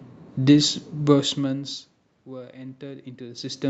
disbursements were entered into the system